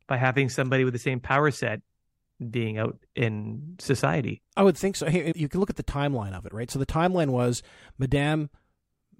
by having somebody with the same power set being out in society. I would think so. Hey, you can look at the timeline of it, right? So the timeline was Madame